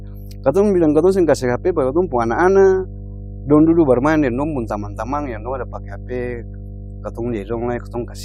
katong bilang katong seng kase hape par katong pung ana-ana, dong dudu barmaeng deng dong pung tamang-tamang yang dong ada pake hape, katong lia dong lae katong